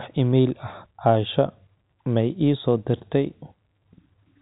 imayl ah asha may isoo dirtay